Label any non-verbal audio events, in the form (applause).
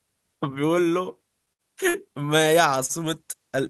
(laughs) بيقول له ما هي عاصمة